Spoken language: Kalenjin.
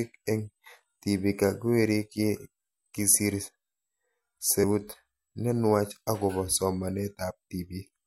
eng' tipik ak werik ye kisir serut nenuach akopo somanet ab tipik